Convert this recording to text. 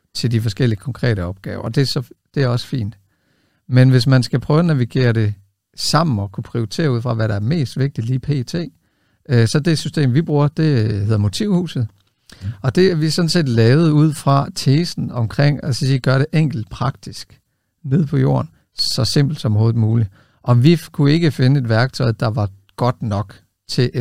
til de forskellige konkrete opgaver, og det er, så, det er også fint. Men hvis man skal prøve at navigere det sammen og kunne prioritere ud fra, hvad der er mest vigtigt lige pt., øh, så det system, vi bruger, det hedder Motivhuset. Mm. Og det er vi sådan set lavet ud fra tesen omkring at altså, gøre det enkelt praktisk ned på jorden, så simpelt som overhovedet muligt. Og vi kunne ikke finde et værktøj, der var godt nok til